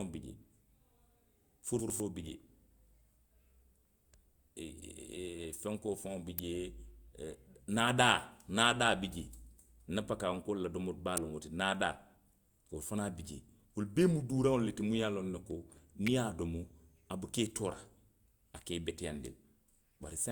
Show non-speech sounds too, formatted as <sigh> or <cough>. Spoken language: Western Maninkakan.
bi jee. furufuroo bi jee. e, <hesitation> fenkoo fawo bi jee, e, naadaa. nna pakaawunkoolu la domori baa lemu wo ti, naadaa, wo fanaŋ bi jee. Wolu bee mu doraŋolu le ti muŋ ye a loŋ ne ko niŋ i ye a domo, a muka i toora, a ka i beteyaandi le. bari saayiŋ